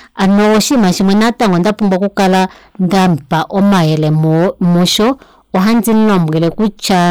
hano oshinima shimwe ndapumbwa okukala ndemupa omayele muwo musho ohandi mulombwele kutya